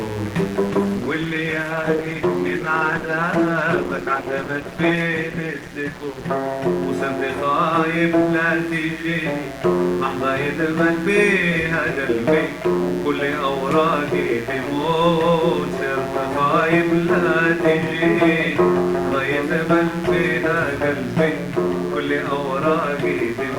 صوت والليالي من عذابك عذبت فين السكوت وصرت خايف لا تجيني لحظة يدمل فيها قلبي كل أوراقي تموت صرت خايف لا تجيني لحظة يدمل فيها قلبي كل أوراقي